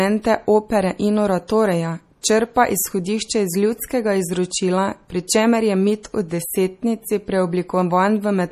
elemente opere in oratorija, črpa izhodišče iz ljudskega izročila, pri čemer je mit o desetnici preoblikovan v